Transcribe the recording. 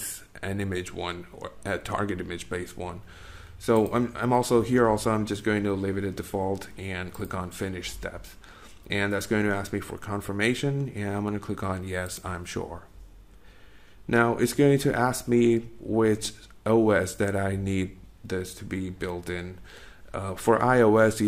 an image one or a target image based one. So I'm, I'm also here also I'm just going to leave it at default and click on finish steps and that's going to ask me for confirmation and I'm going to click on yes I'm sure. Now it's going to ask me which OS that I need this to be built in. Uh, for iOS,